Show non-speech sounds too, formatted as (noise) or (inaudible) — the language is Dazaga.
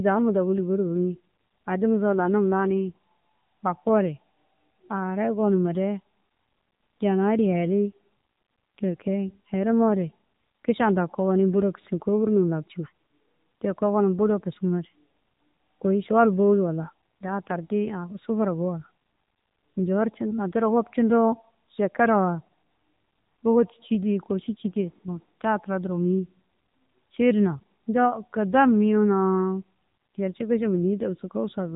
dahuma daa bur fûnumi addi muzoo lanim ranii Bapoore ahara gonumere jinai ru yer heri te kee. Herimoore kiša hundaa kogonii bôra kisii kôi hûruma lau ciiŋa te kogonum bôla kisimoore kôi šuwal bôli walla daha tardiĩ sufura bu walla njorcindo addi ra wopcintoo šakara (unintelligible) ta tira duro mûyi cii na intoo kida ru mûyi yerci kišama ênii tigisig humusa